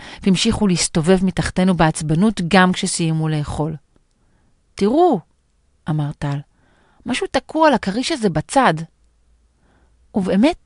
והמשיכו להסתובב מתחתנו בעצבנות גם כשסיימו לאכול. תראו, אמר טל, משהו תקוע לכריש הזה בצד. ובאמת,